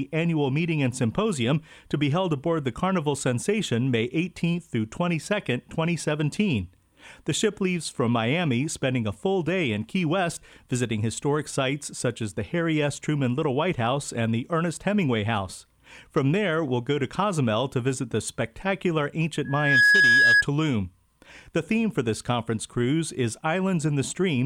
annual meeting and symposium to be held aboard the Carnival Sensation May 18th through 22nd, 2017. The ship leaves from Miami, spending a full day in Key West visiting historic sites such as the Harry S. Truman Little White House and the Ernest Hemingway House. From there, we'll go to Cozumel to visit the spectacular ancient Mayan city of Tulum. The theme for this conference cruise is Islands in the Stream,